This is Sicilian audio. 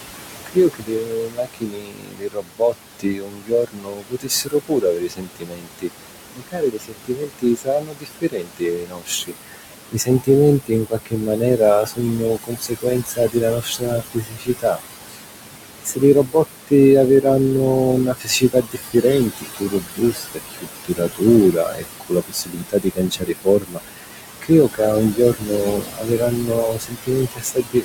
Crìu ca li màchini, li robotti, un jornu putìssiru puru aviri sentimenti. Macari li sentimenti sarannu diffirenti di li nostri. Li sentimenti, ‘n qualchi manera, sunnu cunseguenza di la nostra fisicità. Si li robotti avirannu na fisicità diffirenti, chiù robusta, chiù duratura e cu la pussibilità di canciari forma, crìu ca un jornu avirannu sentimenti assai